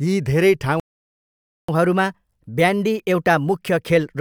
यी धेरै ठाउँहरूमा ब्यान्डी एउटा मुख्य खेल